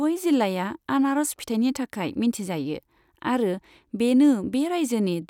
जिल्लाया आनारस फिथाइनि थाखाय मिन्थिजायो आरो बेनो बे राइजोनि